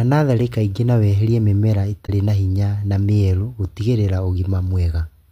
natharĩ kaingĩ na weherie mĩmera ĩtarĩ na hinya na mĩrwaru gũtigĩrĩra ũgima mwega